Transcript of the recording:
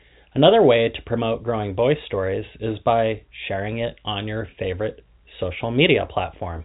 Another way to promote growing boy stories is by sharing it on your favorite social media platform.